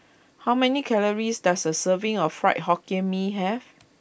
how many calories does a serving of Fried Hokkien Mee have